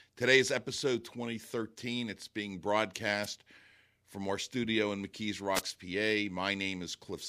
Today's episode 2013. It's being broadcast from our studio in McKees Rocks, PA. My name is Cliff